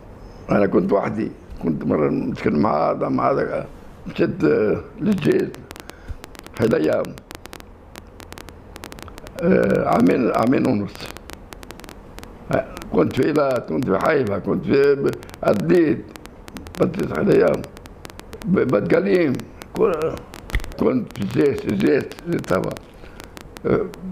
أنا كنت وحدي كنت مرة نتكلم مع هذا مع هذا مشيت للجيش حدايا آه، عامين عامين ونص كنت في إيلات كنت في حيفا كنت في بديت بطيس حدايا بتقليم كل كنت في الجيش الجيش بعد